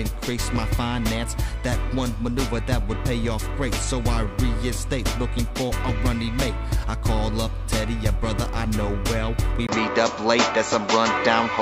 increase my finance. That one maneuver that would pay off great. So I re-estate, looking for a running mate. I call up Teddy, a brother I know well. We meet up late at some rundown